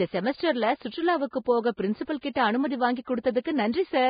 செமஸ்டர்ல சுற்றுலாவுக்கு போக பிரின்சிபல்கிட்ட அனுமதி வாங்கி கொடுத்ததுக்கு நன்றி சார்.